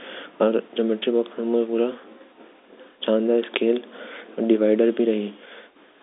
त्रिभुजाकार उपकरण रखु। जेकर में चंदा स्केल और प्रकार रखु जेकर।